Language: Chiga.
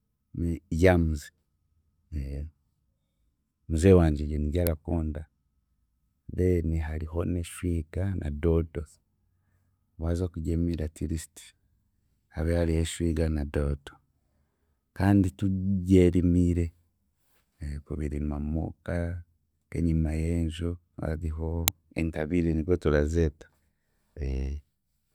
ni yarms Muzei wangye ebyo nibyo arakunda then hariho n'eshwiga na doodo, waaza kurya a meal at least habe hariho eshwiga na doodo kandi turyerimiire kubirima muuka nk'enyima y'enju hariho entabire nikwe turazeeta